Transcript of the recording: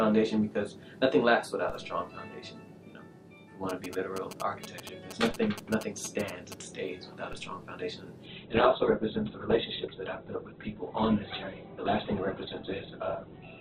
foundation because nothing lasts without a strong foundation. You know, if you want to be literal architecture, there's nothing nothing stands, and stays without a strong foundation. And it also represents the relationships that I've built with people on this journey. The last thing it represents is uh,